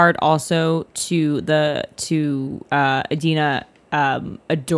also to the to uh, Edina um,